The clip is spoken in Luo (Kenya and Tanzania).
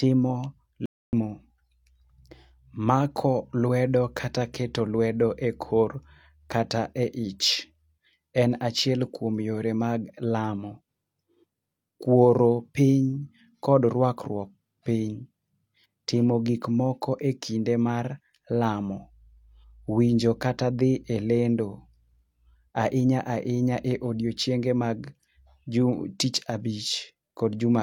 timo lemo. Mako lwedo kata keto lwedo ekor kata e ich en achiel kuom yore mag lamo. Kuoro piny kod ruakruok piny, timo gik moko ekinde mar lamo, winjo kata dhi e lendo ahinya ahinya e odiechienge mag tich abich kod juma